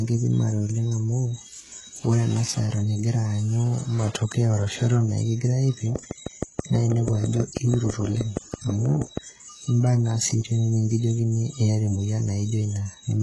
enkipimare oleng amu wore ena saa eton ingira aanyu matokeo arashu eton ekigirae aipim nainepu ajo iirut oleng amu imba naa sii tenikijokini iata emoyian naijo ina